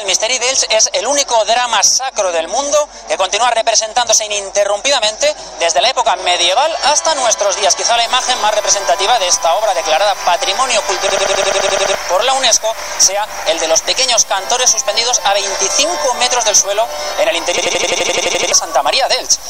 el Misteri de es el único drama sacro del mundo que continúa representándose ininterrumpidamente desde la época medieval hasta nuestros días. Quizá la imagen más representativa de esta obra declarada Patrimonio Cultural por la UNESCO sea el de los pequeños cantores suspendidos a suelo en el interior de Santa María de Elche.